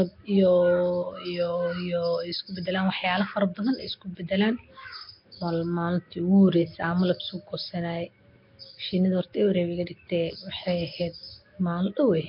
,malab iyo wax yalo faro badan ay isku bedelan. Malinti igu horese oo an malab so goysanaye inta waxey ehed cunto,